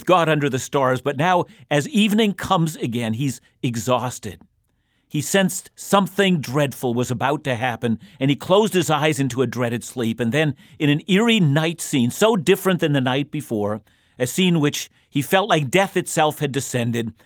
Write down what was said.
God under the stars, but now, as evening comes again, he's exhausted. He sensed something dreadful was about to happen, and he closed his eyes into a dreaded sleep. And then, in an eerie night scene, so different than the night before, a scene which he felt like death itself had descended,